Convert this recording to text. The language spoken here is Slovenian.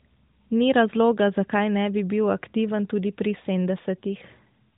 Ni razloga, zakaj ne bi bil aktiven tudi pri sedemdesetih.